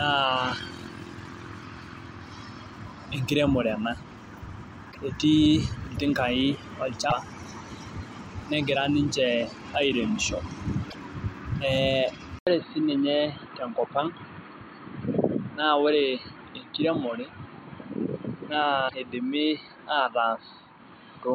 naa enkiremore ena .etii iltinkai olchampa, negirae ninche airemosho. ore sii ninye tenakop ang naa ore enkiremore, naa eidimi ataasa too